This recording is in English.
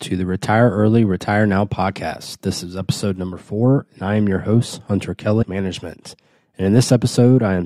to the Retire Early, Retire Now podcast. This is episode number four, and I am your host, Hunter Kelly, Management. And in this episode, I am